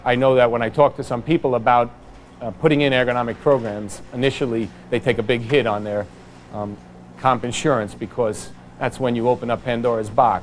I know that when I talk to some people about uh, putting in ergonomic programs, initially they take a big hit on their um, comp insurance because that's when you open up Pandora's box.